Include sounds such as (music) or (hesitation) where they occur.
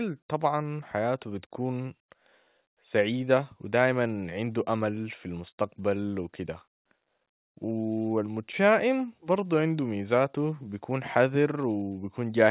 طبعاً حياتو بتكون سعيدة و دايماً عندو أمل في المستقبل و كده و (hesitation) المتشائم برضو عندو ميزاتو، بيكون حذر و بيكون